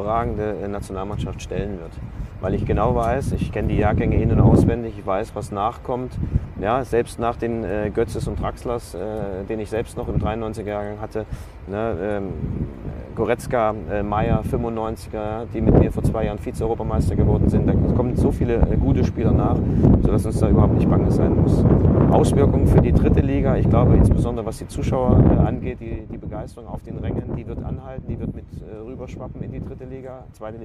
überragende Nationalmannschaft stellen wird weil ich genau weiß, ich kenne die Jahrgänge innen auswendig, ich weiß, was nachkommt. Ja, selbst nach den äh, Götzes und Draxlers, äh, den ich selbst noch im 93er-Jahrgang hatte, ne, ähm, Goretzka, äh, Meier, 95er, die mit mir vor zwei Jahren Vize-Europameister geworden sind. Da kommen so viele äh, gute Spieler nach, sodass uns da überhaupt nicht bange sein muss. Auswirkungen für die dritte Liga, ich glaube insbesondere was die Zuschauer äh, angeht, die, die Begeisterung auf den Rängen, die wird anhalten, die wird mit äh, rüberschwappen in die dritte Liga, zweite